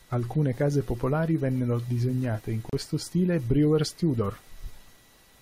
Alcune case popolari vennero disegnate in questo stile "Brewer's Tudor".